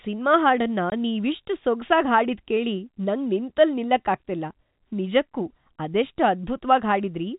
cinema ಹಾಡನ್ನ ನೀವಿಷ್ಟ್‌ ಸೊಗ್ಸಾಗ್ ಹಾಡಿದ್‌ ಕೇಳಿ ನಂಗ್‌ ನಿಂತಲ್‌ ನಿಲ್ಲಕ್ಕಾಗ್ತಿಲ್ಲ, ನಿಜಕ್ಕೂ ಅದೆಷ್ಟ್ ಅದ್ಭುತ್ವಾಗ್‌ ಹಾಡಿದ್ರಿ,